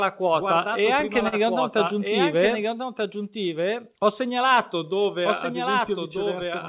guardato prima la quota e anche nelle note aggiuntive ho segnalato dove ad esempio viceversa era